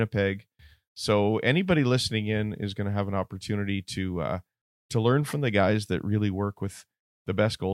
Winnipeg. So anybody listening in is going to have an opportunity to uh, to learn from the guys that really work with the best